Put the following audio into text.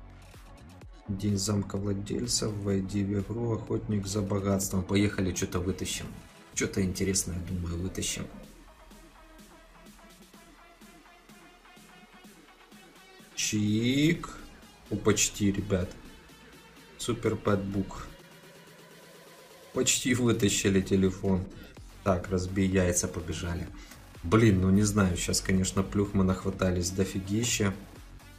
День замка владельцев, войди в игру, охотник за богатством. Поехали, что-то вытащим. Что-то интересное, думаю, вытащим. Чик. У почти, ребят. Супер Пэтбук. Почти вытащили телефон. Так, разбей яйца, побежали. Блин, ну не знаю, сейчас, конечно, плюх мы нахватались дофигища.